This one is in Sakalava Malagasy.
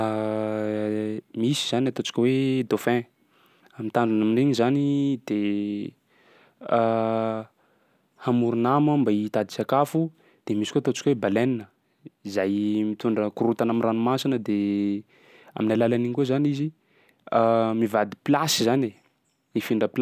Misy zany ny ataontsika hoe dauphin, ny tandrony amin'igny zany de hamory nama mba hitady sakafo. De misy koa ataontsika hoe baleine zay mitondra korontana am'ranomasina de amin'ny alalan'iny koa zany izy mivady plasy zany e, mifindra